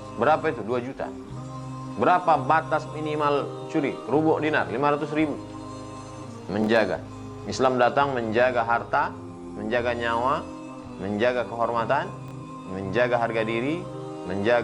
Berapa itu? 2 juta. Berapa batas minimal curi? Rubuk dinar, 500 ribu. Menjaga. Islam datang menjaga harta, menjaga nyawa, menjaga kehormatan, menjaga harga diri, menjaga